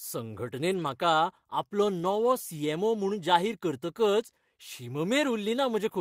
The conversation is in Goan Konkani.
संघटनेन म्हाका आपलो नवो सी. ऍम. ओ. म्हूण जाहीर करतकच शीम मेर उरलीना म्हजे